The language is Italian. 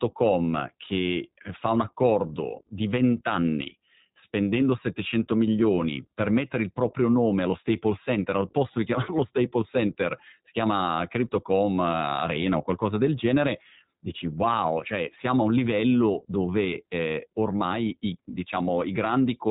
crypto.com che eh, fa un accordo di 20 anni spendendo 700 milioni per mettere il proprio nome allo Staple Center, al posto di chiamarlo Staple Center, si chiama Crypto.com eh, Arena o qualcosa del genere, dici wow, cioè siamo a un livello dove eh, ormai i, diciamo, i grandi